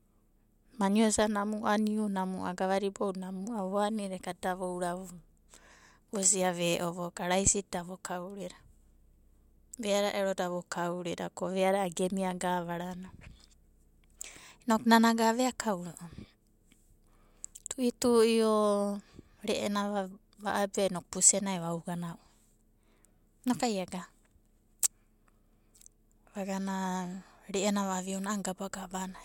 Maniosa namu'a, niu namu'a, gavada iboudadai namu'a. Voanida eka da voura vosia ve'o voka, raisida da vokau ero. Veada ero da vokaurida veada gemia gavaranai. Inoku nana aga aveakau ro'ava, tu'iti'i o re'ena va'abia inoku pusenai vaugana ui inokuai agana. Vagana re'ena vaviuna a'ana gabagabanai.